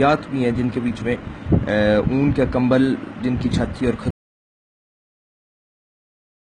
بھی ہیں جن کے بیچ میں اون کے کمبل جن کی چھت تھی اور کھجور